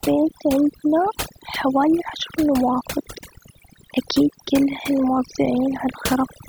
البيت عندنا، حوالي عشر نوافد. أكيد كلهن موزعين على الغرف.